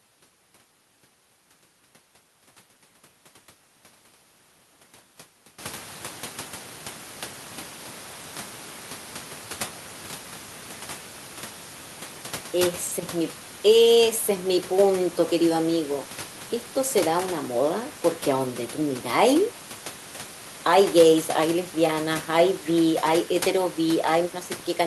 Ese es mi, ese es mi punto, querido amigo. ¿Esto será una moda? Porque a donde tú miráis, hay gays, hay lesbianas, hay bi, hay hetero bi, hay no sé qué